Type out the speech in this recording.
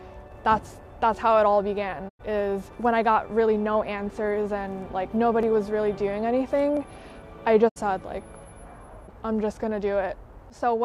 That's that's how it all began is when I got really no answers and like nobody was really doing anything, I just said like I'm just going to do it. So